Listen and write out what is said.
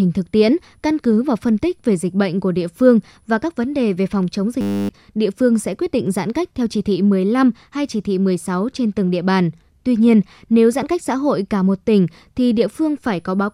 hình thực tiễn, căn cứ vào phân tích về dịch bệnh của địa phương và các vấn đề về phòng chống dịch địa phương sẽ quyết định giãn cách theo chỉ thị 15 hay chỉ thị 16 trên từng địa bàn. Tuy nhiên, nếu giãn cách xã hội cả một tỉnh thì địa phương phải có báo